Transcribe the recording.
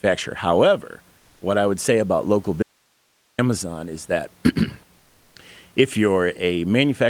manufacturer. However, what I would say about local Amazon is that if you're a manufacturer